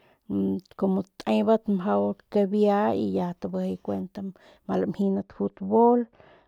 kumu datebat mjau kabia ast bijiy kuent ma lamjindat y futbol